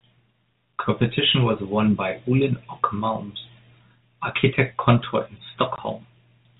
The competition was won by Uhlin och Malms Arkitektkontor in Stockholm.